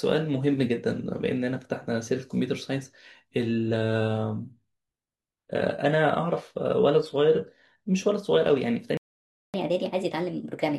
سؤال مهم جدا بما إننا فتحنا سيرة كمبيوتر ساينس ال- آه، آه، أنا أعرف آه، ولد صغير مش ولد صغير أوي يعني في تانية إعدادي عايز يتعلم بروجرامينج